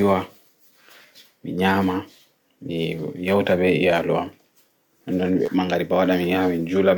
yiwa mi nyama mi yauta ɓe iyalu am to mangariɓa waɗi mi jula